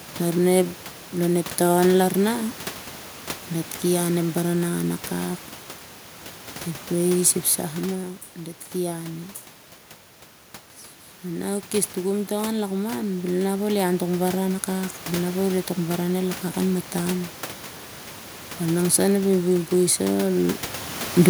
lon ep taon lar nah, dat ki ian ep baranagan akak. ep fang kok ep sah mah dat ki ian i. ap nah uh kes tukum tong lakman bel uniap ol ian tok baran aka. bel unap ol re tok baran el akak han matam. uh anong sah lon buibui sah al